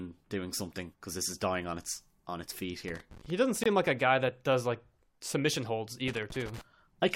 doing something because this is dying on its on its feet here. He doesn't seem like a guy that does like submission holds either, too. I